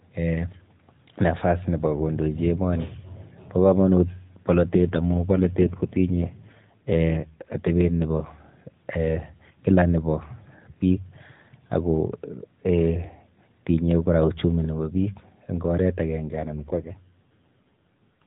nafas nebo kondoichi emoni. Bo kamanut polotet amun polotet kotinyei atebet nebo kila nebo biik ako tinyei kora uchumi nebo biik eng oret agenge anan ko age.